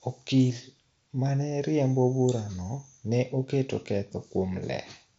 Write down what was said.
Okil ma ne riembo bura no ne oketo ketho kuom Lee.